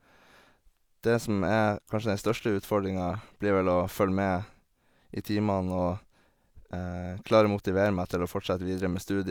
Det som er kanskje den største utfordringa, blir vel å følge med i timene og klare å motivere meg til å fortsette videre med studiet.